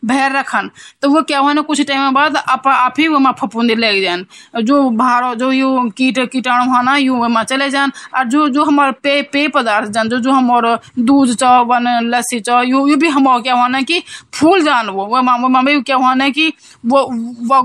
देखते रेन्ड